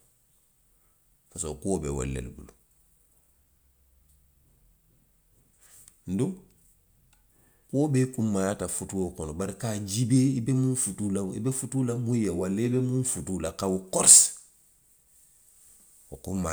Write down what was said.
parisiko kuo be wolu le bulu. Nduŋ. kuo bee kunmaayaata futuo kono, bari ka a jiibee i be miŋ futuu la. i be futuu la muŋ ye, walla i be muŋ futuu la, ka wo korosi. wo kunmaayaata